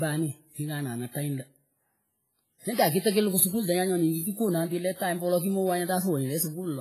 anih tinih kananan tany lah endah kitakulukuh skull tah nyan nyonih nyih kikikonanin tinleh tagh lah endah kitakulukuh skull tah nyan nyonih nyi kikikonanin tinleh tagh wolo kimowanyeh tah siwah nyile skull